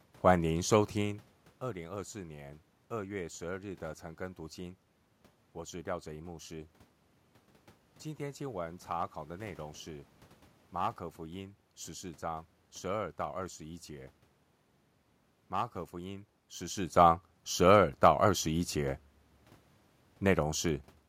欢迎收听二零二四年二月十二日的晨更读经。我是廖哲一牧师。今天经文查考的内容是马可福音十四章十二到二十一节。马可福音十四章十二到二十一节内容是